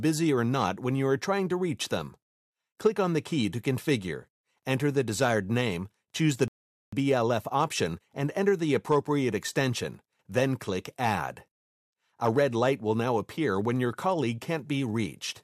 busy or not when you are trying to reach them. Click on the key to configure, enter the desired name, choose the BLF option, and enter the appropriate extension, then click Add. A red light will now appear when your colleague can't be reached.